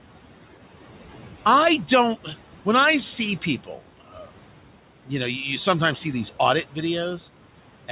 I don't, when I see people, um, you know, you, you, sometimes see these audit videos